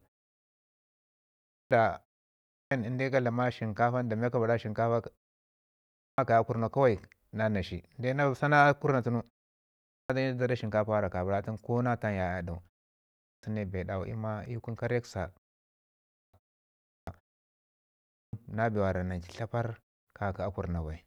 da men inde ka bara shinkapa da miya ka bara shinkapa, makaya akunau kawai nan na si, inde na sa na akurna tunu zada shinkapa mi ka bara tun ko na tam ya ye a ɗau sun ne i ma i kun kareksa kə na bee na bee mi na chu tlappar ka akurna bai,